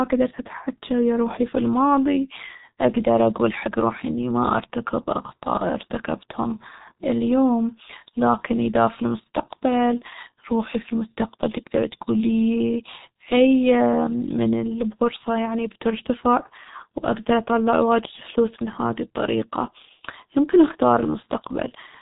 قدرت أتحجج ويا روحي في الماضي أقدر أقول حق روحي إني ما أرتكب أخطاء ارتكبتهم اليوم. لكن إذا في المستقبل، روحي في المستقبل تقدر تقول ليي أي من البورصة يعني بترتفع وأقدر أطلع واجد فلوس من هاذي الطريقة. يمكن أختار المستقبل.